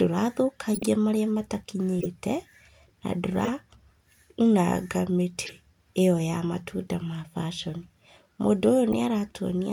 ndũrathũkangia marĩa matakinyĩte, na ndũraunanga mĩtĩ ĩyo ya matunda ma passion. Mũndũ ũyũ nĩ aratuonia